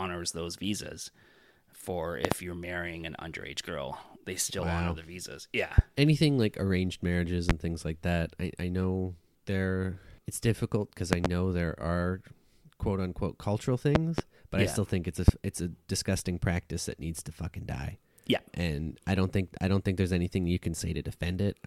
honors those visas for if you're marrying an underage girl. They still wow. honor the visas. Yeah. Anything like arranged marriages and things like that. I, I know there it's difficult because I know there are quote unquote cultural things, but yeah. I still think it's a it's a disgusting practice that needs to fucking die. Yeah. And I don't think I don't think there's anything you can say to defend it.